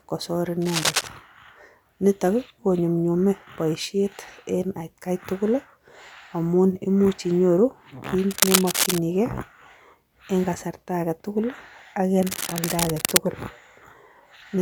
kosor inendet nitok ii konyumnyume boisiet en atkai tugul amun imuch inyoru kit nemokyinikee en kasarta agetugul ii ak en olda agetugul